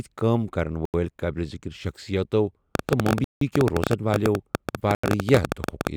کٲم کرَن وٲلۍ قٲبلِ ذِکِر شخصیتَو، تہٕ ممبئیہِ کٮ۪و روزَن والٮ۪و واریٛاہ دۄکھُک اظہار